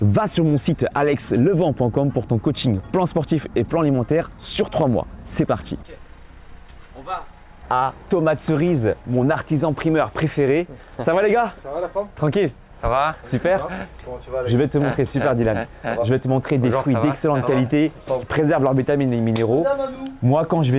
va sur mon site alexlevent.com pour ton coaching plan sportif et plan alimentaire sur trois mois. C'est parti à Thomas Cerise, mon artisan primeur préféré. Ça va les gars Ça va la forme Tranquille ça va Super. Comment tu vas, Je vais te montrer, super Dylan. Je vais te montrer des fruits d'excellente qualité qui préservent leurs vitamines et minéraux. Moi, quand je